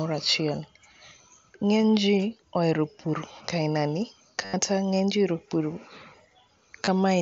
chiel ,ng'eny ji ohero pur ka inani kata ng'eny ji ohero pur kamae